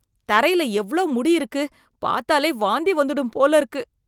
தரையில எவ்ளோ முடி இருக்கு. பாத்தாலே வாந்தி வந்துடும் போல இருக்கு.